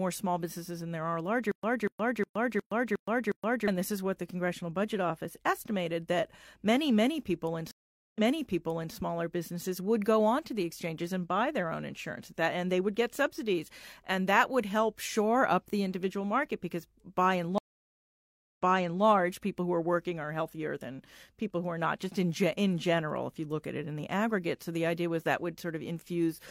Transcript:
more small businesses than there are larger and this is what the congressional budget office estimated that many many people in smaller businesses would go onto the exchanges and buy their own insurance that and they would get subsidies and that would help shore up the individual market because by and large people who are working are healthier than people who are not just in ge- in general if you look at it in the aggregate so the idea was that would sort of infuse